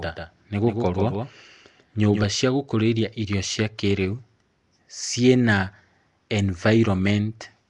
mũgũnda. Nĩ gũkorwo nyũmba cia gũkũrĩria irĩo cia kĩĩrĩu ciĩna environment